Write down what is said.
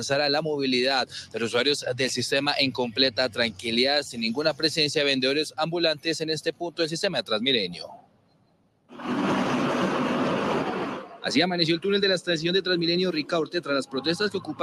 avanzara la movilidad de los usuarios del sistema en completa tranquilidad, sin ninguna presencia de vendedores ambulantes en este punto del sistema de Transmilenio. Así amaneció el túnel de la estación de Transmilenio Ricaurte tras las protestas que ocuparon